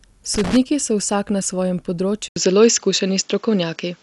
Sodniki so vsak na svojem področju zelo izkušeni strokovnjaki.